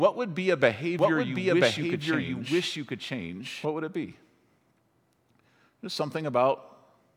what would be a behavior you wish you could change? What would it be? Just something about